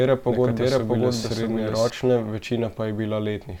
Nekatere pogodbe so bile srednjeročne, večina pa je bila letnih.